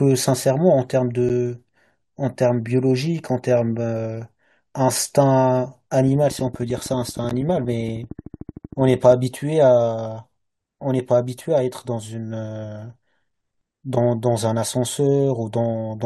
que, sincèrement, en termes de, en termes biologiques, en termes, euh, instinct animal, si on peut dire ça, instinct animal, mais on n'est pas habitué à, on n'est pas habitué à être dans une, euh, dans, dans un ascenseur ou dans,